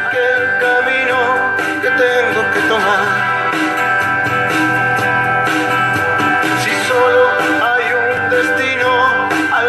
aquel camino que tengo que tomar. Si solo hay un destino al